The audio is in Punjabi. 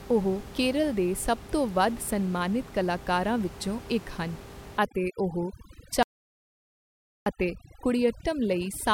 ਉਹ ਕੇਰਲ ਦੇ ਸਭ ਤੋਂ ਵੱਧ ਸਨਮਾਨਿਤ ਕਲਾਕਾਰਾ ਵਿੱਚੋਂ ਇੱਕ ਹਨ ਅਤੇ ਉਹ ਅਤੇ ਕੁਡੀਆਟਮ ਲਈ ਸਾਰੇ